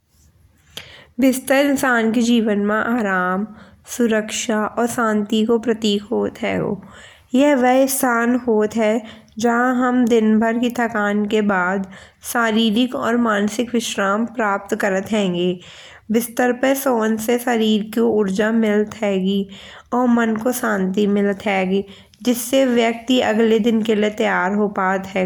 विस्तार इंसान के जीवन मा आराम सुरक्षा और शांति को प्रतीक होत हैगो। यह वह स्थान होत है जहां हम दिन भर की थकान के बाद शारीरिक और मानसिक विश्राम प्राप्त करत हेंगे। विस्तार पे सोवन से शरीर को ऊर्जा मिलत हेगी और मन को शांति मिलत हेगी। जिससे व्यक्ति अगले दिन के लिए तैयार हो पात